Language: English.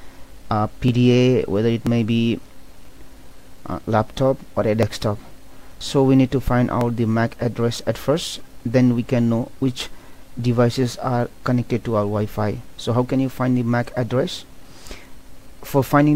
a PDA whether it may be a laptop or a desktop so we need to find out the MAC address at first then we can know which devices are connected to our Wi-Fi so how can you find the MAC address for finding